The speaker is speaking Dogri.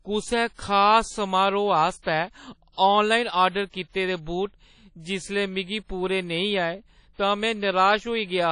कुसै खास समारोह् आस्तै ऑनलाइन आर्डर कीते दे बूट जिसलै मिगी पूरे नेईं आए, तां में निराश होई गेआ